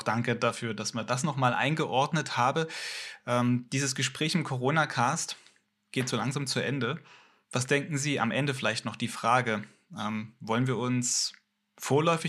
danke dafür, dass man das nochmal eingeordnet habe. Ähm, dieses Gespräch im Corona-Cast geht so langsam zu Ende. Was denken Sie am Ende vielleicht noch die Frage? Ähm, wollen wir uns vorläufig